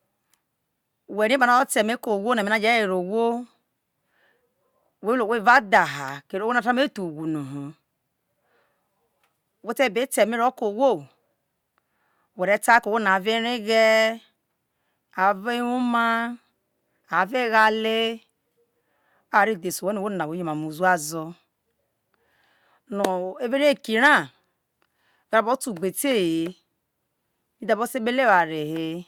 we rie epano aro ta eme ko owho no eme na je were owho we lu owho eva dhaha kere owho na ta no me thu wu noho we te eme ro ko owho we re ta ro ke owho na a vo ereghe aro ewoma avo aghale aro dhese owhe no owho nana o biye emamo uzuazu no eva oria eki ra wo ro bo te ugbete ete ne sho bo fi ikpele eware he